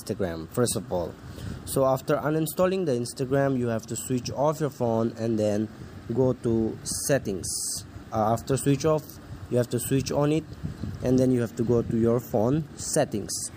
instagram first of all so after uninstalling the instagram you have to switch off your phone and then go to settings uh, after switch off you have to switch on it and then you have to go to your phone settings